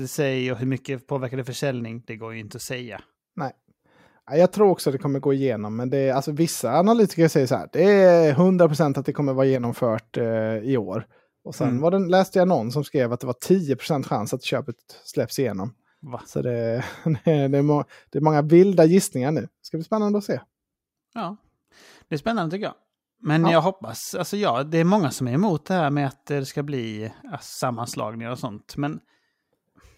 i sig och hur mycket påverkar det försäljning? Det går ju inte att säga. Jag tror också att det kommer gå igenom, men det är, alltså, vissa analytiker säger så här, det är 100% att det kommer vara genomfört eh, i år. Och sen mm. var det, läste jag någon som skrev att det var 10% chans att köpet släpps igenom. Va? Så det, det, är må, det är många vilda gissningar nu. Det ska bli spännande att se. Ja, det är spännande tycker jag. Men ja. jag hoppas, alltså ja, det är många som är emot det här med att det ska bli sammanslagningar och sånt. Men